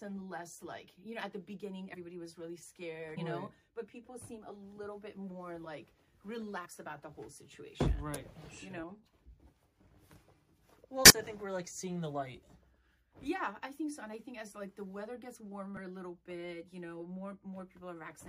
and less like you know at the beginning everybody was really scared right. know but people seem a little bit more like relaxed about the whole situation right oh, you know well because i think we're like seeing the light yeah i think so and i think as like the weather gets warmer a little bit you know more more people are vaccinated